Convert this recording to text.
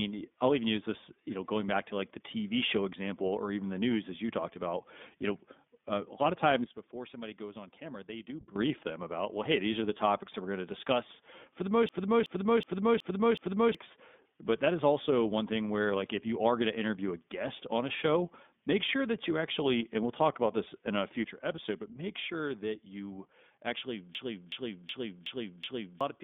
mean, I'll even use this. You know, going back to like the TV show example, or even the news, as you talked about. You know, uh, a lot of times before somebody goes on camera, they do brief them about, well, hey, these are the topics that we're going to discuss. For the most topics. But that is also one thing where, like, if you are going to interview a guest on a show, make sure that you actually, and we'll talk about this in a future episode, but make sure that you actually vet lot of